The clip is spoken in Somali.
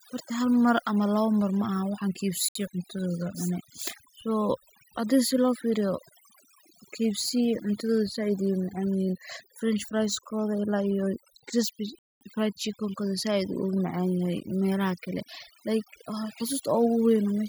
Horti hal mar ama labo mar ma ahaa, waxaan KFC cuntada danay. Soo adag si loo fiiriyo KFC cuntada zaid u macaanihin French fries kooda ilaa iyo crispy fried chicken kada saaid ugu macaan ihiin meelaha kala like. Xusuusta oo ugu weyn u